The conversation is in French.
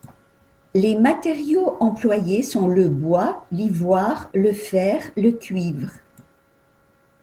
Les matériaux employés sont le bois, l'ivoire, le fer, le cuivre...